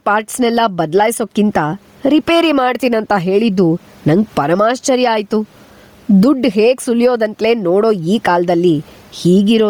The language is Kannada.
ಪಾರ್ಟ್ಸ್‌ನೆಲ್ಲ ಬದ್ಲಾಯ್ಸೋಕ್ಕಿಂತ ರಿಪೇರಿ ಮಾಡ್ತೀನಂತ ಹೇಳಿದ್ದು ನಂಗ್‌ ಪರಮಾಶ್ಚರ್ಯ ಆಯ್ತು! ದುಡ್ಡ್‌ ಹೇಗ್ ಸುಲ್ಯೋದಂತ್ಲೇ ನೋಡೋ ಈ ಕಾಲ್ದಲ್ಲಿ ಹೀಗಿರೋರೇ